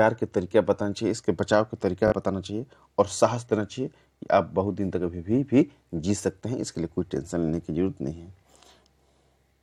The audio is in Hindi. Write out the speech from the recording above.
के तरीका बताना चाहिए इसके बचाव के तरीका बताना चाहिए और साहस देना चाहिए कि आप बहुत दिन तक अभी भी, भी जी सकते हैं इसके लिए कोई टेंशन लेने की ज़रूरत नहीं है